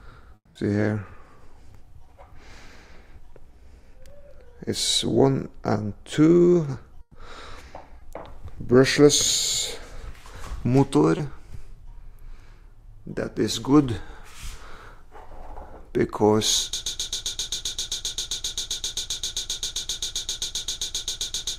see here it's one and two brushless motor that is good because stronger